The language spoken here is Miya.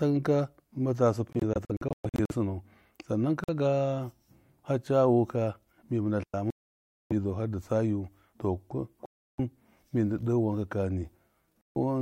takɨn kama ta sɨpɨm, miza takṫɨn kama bahiye sɨne sannan kaga, hacawu ka, mimɨn tlama mibi zau hardɨ hardṫɨ tsayu tɔ k- kullum mindṫɨ wankakani, kɔwan